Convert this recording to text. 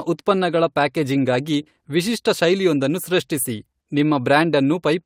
ಉತ್ಪನ್ನಗಳ ಪ್ಯಾಕೇಜಿಂಗ್ಗಾಗಿ ವಿಶಿಷ್ಟ ಶೈಲಿಯೊಂದನ್ನು ಸೃಷ್ಟಿಸಿ, ನಿಮ್ಮ ಬ್ರ್ಯಾಂಡ್ಅನ್ನು